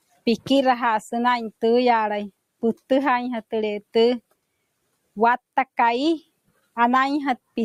Pikira ha senai tu yarai. Putu hai hatele tu. Watakai. Anain hat